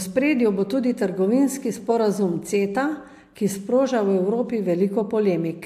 ospredju bo tudi trgovinski sporazum Ceta, ki sproža v Evropi veliko polemik.